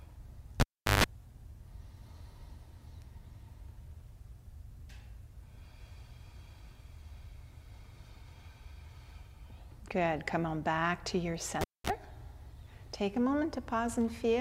Good. Come on back to your center. Take a moment to pause and feel.